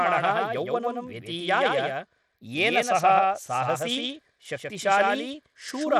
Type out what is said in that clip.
शिक्षमाणः यौवनं व्यतीयाय, येन सः साहसी, शक्तिशाली,